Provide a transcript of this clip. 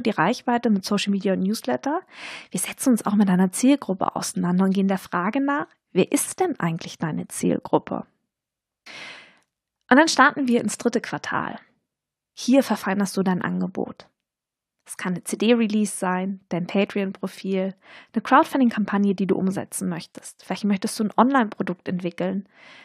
die Reichweite mit Social Media und Newsletter. Wir setzen uns auch mit einer Zielgruppe auseinander und gehen der Frage nach, wer ist denn eigentlich deine Zielgruppe? Und dann starten wir ins dritte Quartal. Hier verfeinerst du dein Angebot. Es kann eine CD-Release sein, dein Patreon-Profil, eine Crowdfunding-Kampagne, die du umsetzen möchtest. Vielleicht möchtest du ein Online-Produkt entwickeln